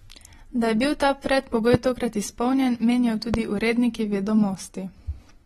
Da je bil ta predpogoj tokrat izpolnjen, menijo tudi uredniki Vedomosti.